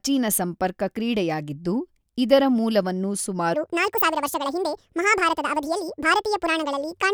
ಪ್ರಾಚೀನ ಸಂಪರ್ಕ ಕ್ರೀಡೆಯಾಗಿದ್ದು, ಇದರ ಮೂಲವನ್ನು ಸುಮಾರು ನಾಲ್ಕುಸಾವಿರ ವರ್ಷಗಳ ಹಿಂದೆ ಮಹಾಭಾರತದ ಅವಧಿಯಲ್ಲಿ ಭಾರತೀಯ ಪುರಾಣಗಳಲ್ಲಿ